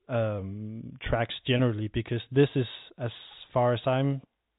um, tracks generally because this is as far as I'm